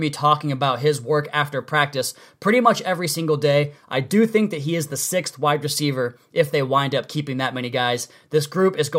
me talking about his work after practice pretty much every single day. I do think that he is the sixth wide receiver if they wind up keeping that many guys. This group is